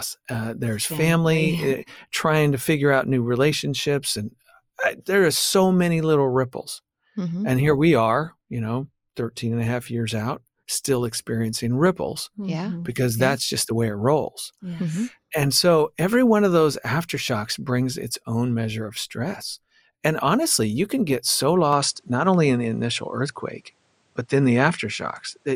Uh, there's oh, family, Uh, trying to figure out new relationships, and I, uh, there are so many little ripples. Mm-hmm. And here we are, you know, 13 and a half years out, still experiencing ripples. Yeah. Mm-hmm. Because that's just the way it rolls. Yes. Mm-hmm. mm-hmm. And so every one of those aftershocks brings its own measure of stress. And honestly, you can get so lost not only in the initial earthquake, but then the aftershocks that